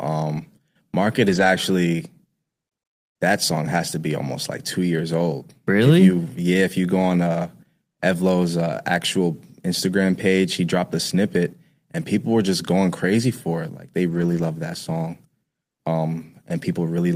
Um, Market is actually that song has to be almost like two years old. Really? If you, yeah. If you go on uh, Evlo's uh, actual Instagram page, he dropped a snippet, and people were just going crazy for it. Like they really love that song, um, and people really